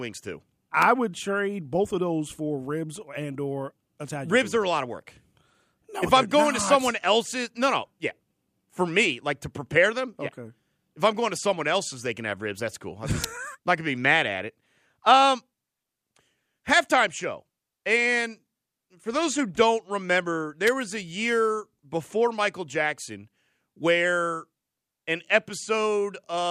wings too. I would trade both of those for ribs and or Italian. Ribs food. are a lot of work. No, if I'm going not. to someone else's, no, no, yeah. For me, like to prepare them, okay. Yeah. If I'm going to someone else's, they can have ribs. That's cool. I'm not gonna be mad at it. Um, halftime show, and for those who don't remember, there was a year before Michael Jackson where an episode